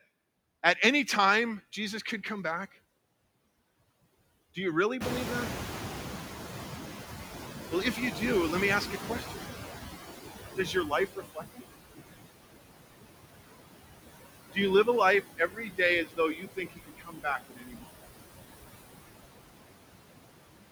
at any time Jesus could come back? Do you really believe that? Well, if you do, let me ask a question Does your life reflect it? Do you live a life every day as though you think he could come back at any moment?